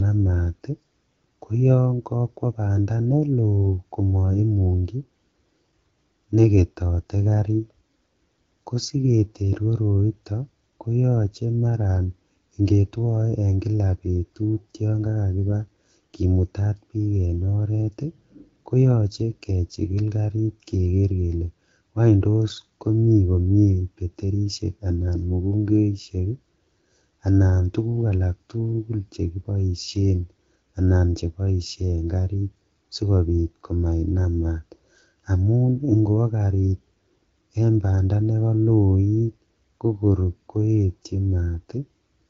maat ii koyon kokwo bandaa neloo komoimungchi neketote karit kosiketer koroito koyoche maran ingetwoe en kila betut yon kakakibaa kimutat bik en oret ii koyoche kechikil karit keker kele ngwany tos komi komie beterisiek anan mukungoisiek ii anan tuguk alantuguk alak tugul chekiboishen anan chekiboishen en karit sikobit komanan mast amun ingiwo karit en banda nekoloit kokor koetchin maat ii